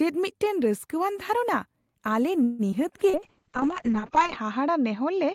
ᱪᱮᱫ ᱢᱤᱫᱴᱟᱝ ᱨᱟᱹᱥᱠᱟᱹᱣᱟᱱ ᱫᱷᱟᱨᱚᱱᱟ ! ᱟᱞᱮ ᱱᱤᱦᱟᱹᱛ ᱜᱮ ᱟᱢᱟᱜ ᱱᱟᱯᱟᱭ ᱦᱟᱦᱟᱲᱟ ᱱᱮᱦᱚᱨ ᱞᱮ